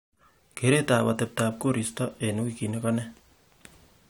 kereet ab atebtab koristo en wigini ko nee